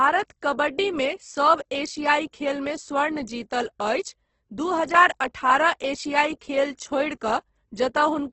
भारत कबड्डीमे सभ एशियाई खेलमे स्वर्ण जीतल अछि, दू हजार अठारह एशियाई खेल छोड़ि कऽ जतय हुनका